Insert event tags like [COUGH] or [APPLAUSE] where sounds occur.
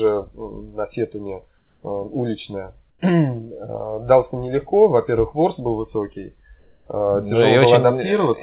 уже на Сетуне э, а, уличное э, [CLEARS THROAT] дался нелегко. Во-первых, ворс был высокий. Тяжело да, и очень адаптироваться.